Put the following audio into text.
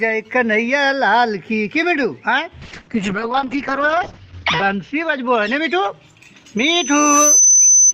जय कन्हैया लाल की कि मिठू हाँ किस भगवान की करो बंसी बजबो है ना मिठू मीठू